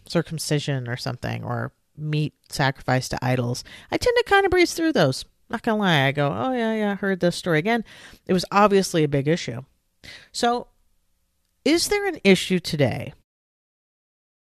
circumcision or something, or meat sacrifice to idols. I tend to kind of breeze through those. Not gonna lie, I go, oh yeah, yeah, I heard this story again. It was obviously a big issue. So, is there an issue today, either in